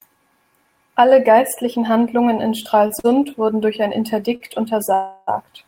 Alle geistlichen Handlungen in Stralsund wurden durch ein Interdikt untersagt.